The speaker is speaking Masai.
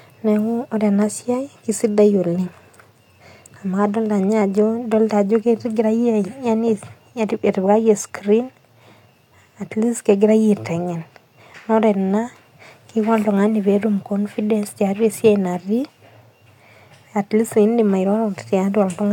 Neaku ore ena siai keisidai oleng' amu adolita ninye ajo ketii etipikaki escreen, at least kegirai aiteng'en, naa ore ena keisho oltung'ani pee etum confidence tiatua esiai natii, at least indim airoro tiatua iltung'ana